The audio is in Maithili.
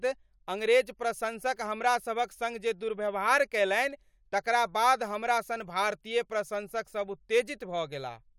अङ्ग्रेज प्रशंसक हमरा सभक सङ्ग जे दुर्व्यवहार कयलनि तकरा बाद हमरा सन भारतीय प्रशंसक सभ उत्तेजित भऽ गेलाह।